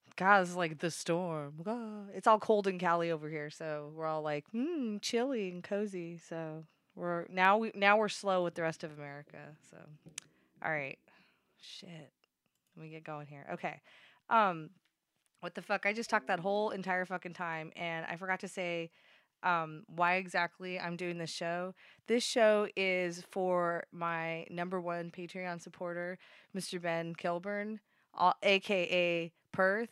guys like the storm it's all cold in cali over here so we're all like hmm chilly and cozy so we're now we now we're slow with the rest of America. So, all right, shit, let me get going here. Okay, um, what the fuck? I just talked that whole entire fucking time, and I forgot to say, um, why exactly I'm doing this show. This show is for my number one Patreon supporter, Mr. Ben Kilburn, all, aka Perth.